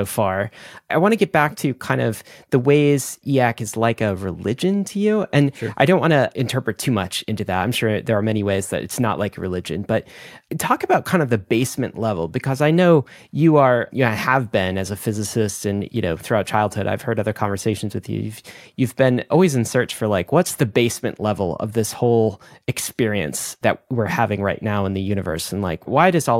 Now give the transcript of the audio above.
far. I want to get back to kind of the ways EAC is like a religion to you, and sure. I don't want to interpret too much into that. I'm sure there are many ways that it's not like a religion, but talk about kind of the basement level because I know you are you know, have been as a physicist and you know throughout childhood I've heard other conversations with you. You've, you've been always in search for like what's the basement level of this whole experience that we're having right now in the universe and like why does all